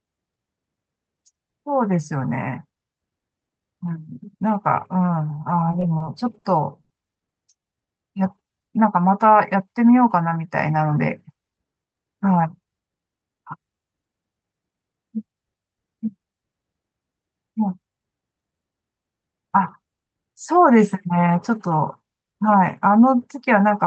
そうですよね。うん、なんか、うん。ああ、でも、ちょっと、や、なんかまたやってみようかな、みたいなので、はい。うんあそうですね。ちょっと、はい。あの時はなんか